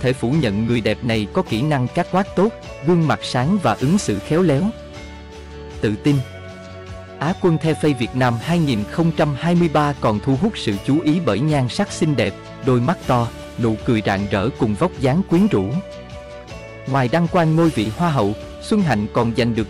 thể phủ nhận người đẹp này có kỹ năng cắt quát tốt, gương mặt sáng và ứng xử khéo léo, tự tin. Á quân The Face Việt Nam 2023 còn thu hút sự chú ý bởi nhan sắc xinh đẹp, đôi mắt to, nụ cười rạng rỡ cùng vóc dáng quyến rũ. Ngoài đăng quang ngôi vị Hoa hậu, Xuân Hạnh còn giành được